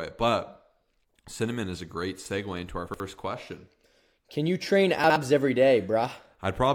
it. But cinnamon is a great segue into our first question. Can you train abs every day, bruh? I'd probably